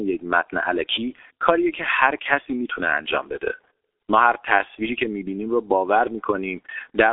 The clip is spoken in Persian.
یک متن علکی کاریه که هر کسی میتونه انجام بده ما هر تصویری که میبینیم رو باور میکنیم در